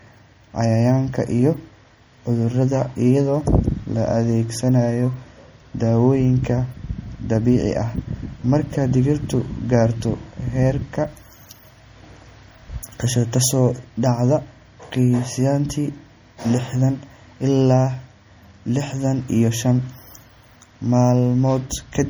cayayaanka iyo cudurrada iyadoo la adeegsanayo dawooyinka dabiiciga ah. Marka digirtu gaarto heerka goosashada, taasoo dhacda qiyaastii lixdan ilaa lixdan iyo shan maalmood